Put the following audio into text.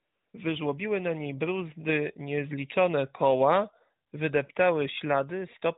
"Wyżłobiły na niej bruzdy niezliczone koła, wydeptały ślady stopy